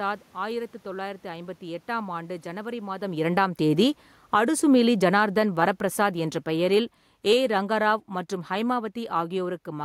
பிரசாத் ஆயிரத்து தொள்ளாயிரத்தி ஐம்பத்தி எட்டாம் ஆண்டு ஜனவரி மாதம் இரண்டாம் தேதி அடுசுமிலி ஜனார்தன் வர பிரசாத் என்ற பெயரில் ஏ. ரங்கராவ் மற்றும் ஹைமாவதி ஆகியோருக்கு